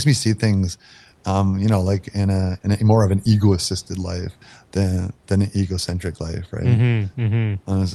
me see things um, you know, like in a, in a more of an ego assisted life than than an egocentric life, right? Mm-hmm, mm-hmm. It's,